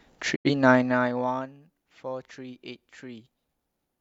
three nine nine one four three eight three